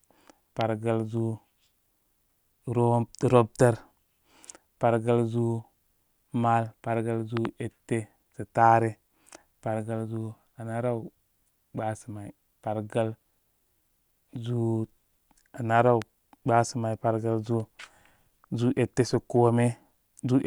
pargəl zúú rwabdər. Pargəl zúú may, pargəl zu ete, zúú taare, pargəl zúú anara wgbasa may, pargəl zúú anaraw gbasa may, pargəl zúú, zúú ete sa kome zúú